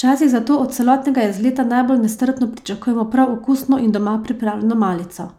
Včasih zato od celotnega izleta najbolj nestrpno pričakujemo prav okusno in doma pripravljeno malico.